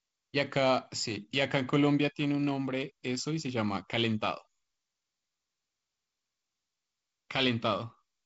Y acá, sí, y acá en Colombia tiene un nombre eso y se llama calentado. Calentado.